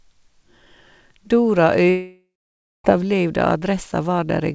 Dora av liv da adressa var der i